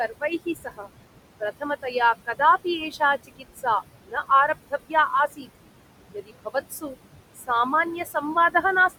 सर्वैः सह प्रथमतया कदापि एषा चिकित्सा न आरब्धव्या आसीत् यदि भवत्सु सामान्यसंवादः नास्ति।